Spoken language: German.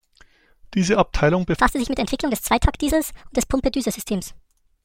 Diese Abteilung befasste sich mit der Entwicklung des Zweitakt-Diesels und des Pumpe-Düse-Systems.